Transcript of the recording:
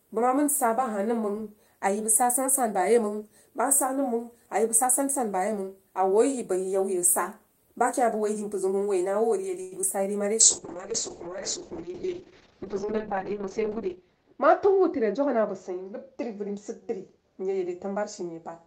bəg ma mən sa bah nəm məng ayi bəg sa san bayei məng bəg sa nəm məng ayi bəg sa sansan bayei məng awu ayi bai yak u ye sa. Ba ke hah bəg woi du mpər zəun məng nwoi na wuh mare swo koh mare swo koh mare swo kan re re? Mpər zənden bayei mong sai awure? Ma təu wu təri a dwag nah bə tsein n nəb dri vəri n səddri nye yak de tanu bari she mbad